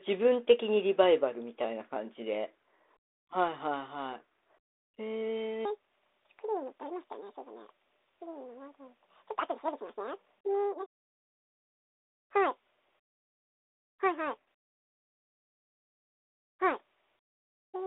自分的にリバイバルみたいな感じで。はいはいはい。えー、スクリームってありましたよね、そういえばね。スクリームのワードローブちょっと後で調べてみますね。うーん、え、はい、はいはい、はい。え